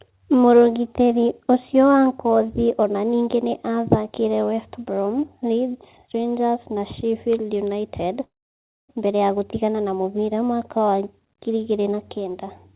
Mũrũgitĩri ũcio wa ngothi o na ningĩ nĩ aathakĩire West Brom, Leeds, Rangers na Sheffield United, mbere ya gũtigana na mũbira mwaka wa 2009.